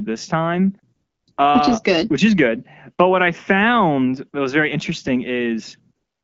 this time. Uh, which is uh, good. Which is good. But what I found that was very interesting is